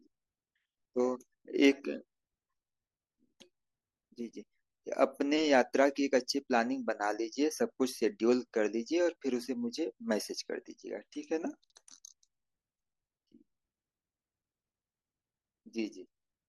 तो एक जी जी अपने यात्रा की एक अच्छी प्लानिंग बना लीजिए सब कुछ शेड्यूल कर लीजिए और फिर उसे मुझे मैसेज कर दीजिएगा ठीक है ना जी जी